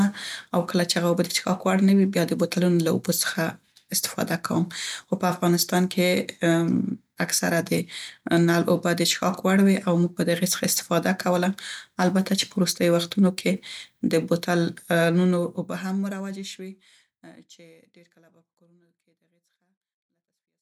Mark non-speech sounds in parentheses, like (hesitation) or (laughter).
او کله چې هغه اوبه د چښاک وړ نه وي نو بیا د بوتلونو له اوبو څخه استفاده کوم. ،اکثره د نل اوبه د چښاک وړ وي (hesitation) خو په افغانستان کې او موږ به د هغې څخه استفاده کوله، البته چې په وروستیو وختونو کې د بوتل ونو اوبه هم مروجې شوې چې ډير کله به په کورونو کې د هغې څخه، له تصفیه